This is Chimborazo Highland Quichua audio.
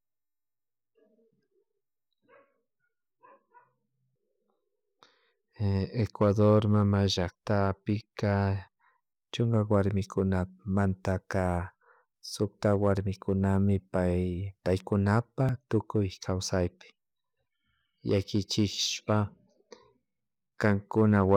ecudor mama llaktapika chunka warmikunamantaka sukta warmikunami paykunapak tukuy kawsaypi llakichsihpa kankuna